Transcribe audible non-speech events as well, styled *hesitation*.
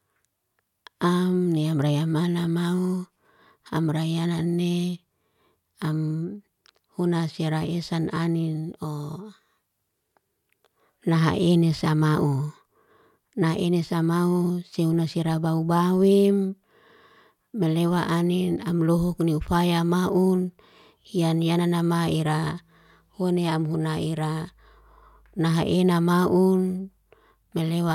Am ni amra yamana mau, amra yana ne. Am *hesitation* huna siara esan anin'o. Lahaenis samau. Na eni samaus, seunas sirabaubauwim, melewa anin am lohok nifaya maun. Yan yana namaera, wonea bunai'ira. Nahaenamaun melewa